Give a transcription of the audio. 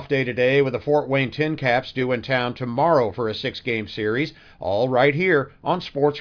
day today with the Fort Wayne Tin Caps due in town tomorrow for a six game series, all right here on Sports